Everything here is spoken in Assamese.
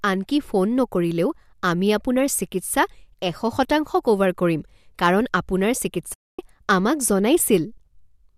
আনকি ফোন নকৰিলেও আমি আপোনাৰ চিকিৎসা এশ শতাংশ ক'ভাৰ কৰিম কাৰণ আপোনাৰ চিকিৎসালয়ে আমাক জনাইছিল